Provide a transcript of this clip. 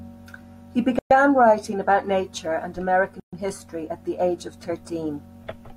He began writing about nature and American history at the age of thirteen.